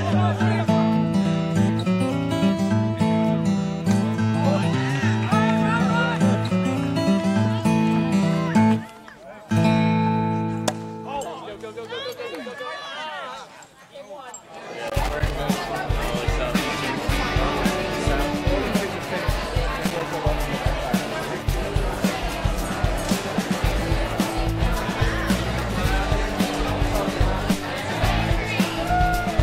Yeah,